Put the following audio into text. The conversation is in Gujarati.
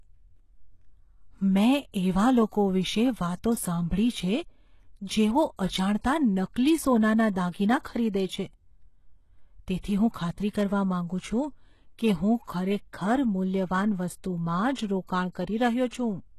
મેં એવા લોકો વિશે વાતો સાંભળી છે જેઓ અજાણતાં નકલી સોનાના દાગીના ખરીદે છે તેથી હું ખાતરી કરવા માંગુ છું કે હું ખરેખર મૂલ્યવાન વસ્તુમાં જ રોકાણ કરી રહ્યો છું.